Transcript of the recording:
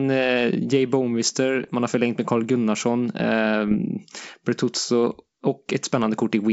eh, Jay Bomwister, man har förlängt med Carl Gunnarsson, eh, Bertuzzo och ett spännande kort i